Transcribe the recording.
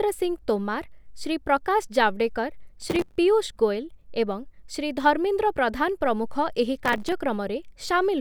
ସିଂହ ତୋମର, ଶ୍ରୀ ପ୍ରକାଶ ଜାଭଡେକର, ଶ୍ରୀ ପୀୟୂଷ ଗୋଏଲ ଏବଂ ଶ୍ରୀ ଧର୍ମେନ୍ଦ୍ର ପ୍ରଧାନ ପ୍ରମୁଖ ଏହି କାର୍ଯ୍ୟକ୍ରମରେ ସାମିଲ